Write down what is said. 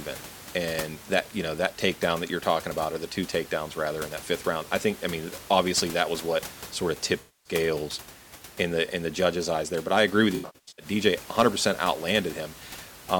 even, and that you know that takedown that you're talking about or the two takedowns rather in that fifth round i think i mean obviously that was what sort of tipped scales in the in the judge's eyes there but i agree with you 100% dj 100% outlanded him